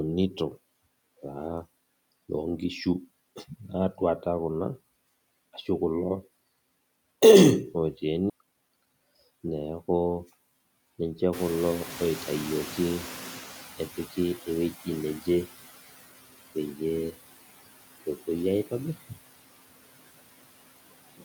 Ilchonito taa lonkishu natuata kuna, ashu kulo otii ene, neeku ninche kulo oitayioki nepiki ewueji neje peyie epuoi aitobir,